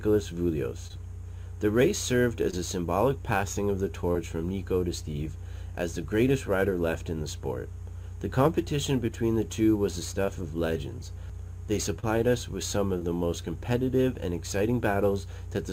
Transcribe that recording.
Nicolas Vouilloz. The race served as a symbolic passing of the torch from Nico to Steve as the greatest rider left in the sport. The competition between the two was the stuff of legends. They supplied us with some of the most competitive and exciting battles that the